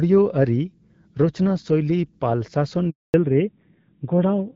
ᱜᱳᱭᱲᱤᱭᱚ ᱟᱹᱨᱤ ᱨᱚᱪᱱᱟᱥᱳᱭᱞᱤ ᱯᱟᱞ ᱥᱟᱥᱚᱱ ᱵᱤᱫᱟᱹᱞᱨᱮ ᱜᱚᱲᱟᱣ